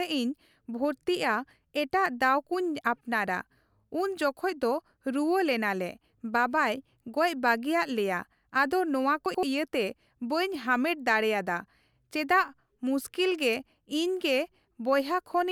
ᱤᱧ ᱵᱷᱚᱨᱛᱤᱜᱼᱟ ᱮᱴᱟᱜ ᱫᱟᱣ ᱠᱚᱧ ᱟᱯᱱᱟᱨᱟ ᱾ ᱩᱱ ᱡᱚᱠᱷᱚᱡ ᱫᱚ ᱨᱩᱣᱟᱹ ᱞᱮᱱᱟᱞᱮ ᱵᱟᱵᱟᱭ ᱜᱚᱡ ᱵᱟᱹᱜᱤᱭᱟᱫ ᱞᱮᱭᱟ ᱟᱫᱚ ᱱᱚᱣᱟ ᱠᱚ ᱤᱭᱟᱹᱛᱮ ᱵᱟᱹᱧ ᱦᱟᱢᱮᱴ ᱫᱟᱲᱮᱭᱟᱫᱟ ᱪᱮᱫᱟᱜ ᱢᱩᱥᱠᱤᱞᱚᱜᱛᱮ ᱤᱧᱜᱮ ᱵᱚᱦᱭᱟ ᱠᱷᱚᱱ